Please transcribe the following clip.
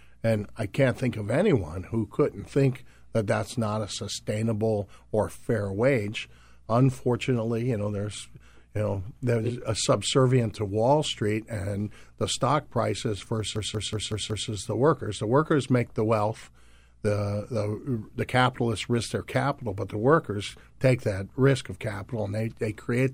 And I can't think of anyone who couldn't think that that's not a sustainable or fair wage. Unfortunately, you know, there's you know, they're a subservient to Wall Street and the stock prices versus the workers. The workers make the wealth. The, the, the capitalists risk their capital, but the workers take that risk of capital and they, they create